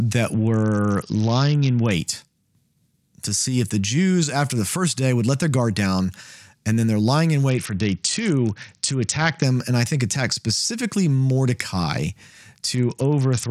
that were lying in wait to see if the Jews, after the first day, would let their guard down. And then they're lying in wait for day two to attack them. And I think attack specifically Mordecai to overthrow